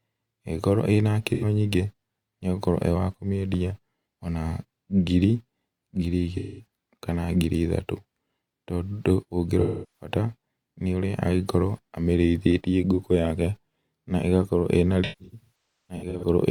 ĩngĩkoragwo ĩna kĩro nyingĩ, nĩ agũkorwo wakũmĩendia na ngiri, ngiri igĩrĩ, kana ngiri ithatũ, tondũ ũngĩrora bata nĩ ũrĩa angĩkorwo amĩrĩithĩtie ngũkũ yake, na ĩgakorwo ĩna riri, na ĩgakorwo